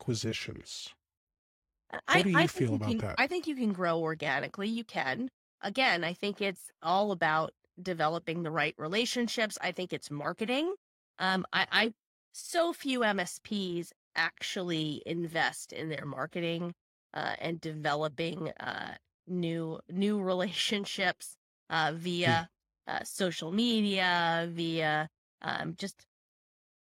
acquisitions. How do you I, I feel you about can, that? I think you can grow organically. You can. Again, I think it's all about developing the right relationships. I think it's marketing. Um, I, I so few MSPs actually invest in their marketing uh, and developing uh, new new relationships uh, hmm. via uh, social media, via um, just